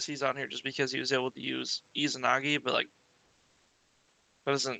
he's on here just because he was able to use Izanagi, but like that doesn't.